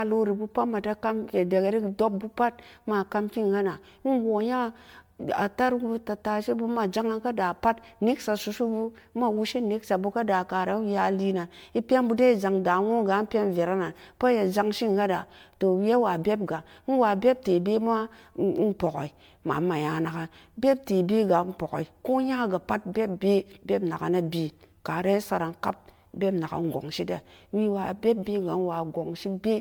malori bu pat daga rée dop boo pat maa kam ken na-nan e woo yen daga ree attarugu tattasai bu neksa boo e ma ja'an nee da'a pat neksa subu boo ka ran we a leenan e pen bo den. e jang da woogan wo'an vere nan ka'an wee a lee nan e peen bo den e jan da wo'an veree nan pat ra jansen ka da toh wee e wa beb ga, beb tee bee ga poki an ma yee na ken beb tee bee gaa e poki ko yaga pat beb bee beb na ke ne been. Ka ran e satran kap beb naken gonsi den wee wa beb be ga a wa gonsi bee.